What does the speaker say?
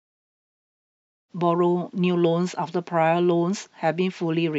borrowers may only borrow new loans after prior loans have been fully